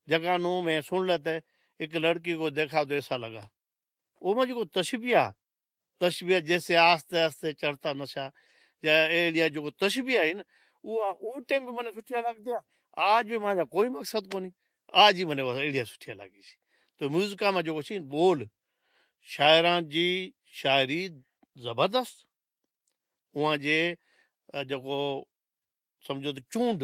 جیکا میں سنڑ لاگا تو ایک لڑکی کو دیکھا تو ایسا لگا او ماں جیکو تشبیہہ آ جیسے آہستے آہستے پڑہتا نشہ اے تشبیہہ اے او آج بھی منیں او ٹیم بھی سوٹھی لاگتی آج بھی مانجا کوئی مقصد کونی، آج بھی منیں ونڑے لیا سوٹھیا کیاں کہ میوزکاں میں جکو چھی بول شاعراں جی شاعری زبردست اوئاں جے وہ سمجھو چونڈ